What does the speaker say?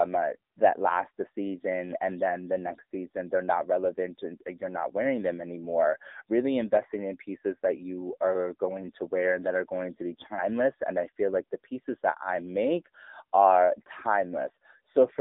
uh, that last a season and then the next season they're not relevant and you're not wearing them anymore. Really investing in pieces that you are going to wear and that are going to be timeless. And I feel like the pieces that I make are timeless. So for